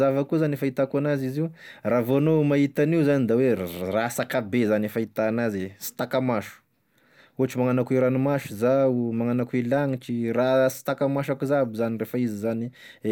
mazava koa zany e fahitako an'azy izy io raha vao anao mahita an'io zany da hoe raha zakabe zany e fahitan'azy e sy taka-maso, ohatra magnano akone ragnomasy zao, magnano akoa e lagnitry, raha sy taka-maso aky zao aby zany ndre fa izy zany de